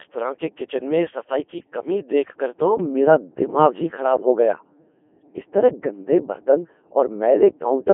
Restaurant के kitchen में सफाई की कमी देखकर तो मेरा दिमाग ही खराब हो गया। इस तरह गंदे बर्तन और मैले काउंटर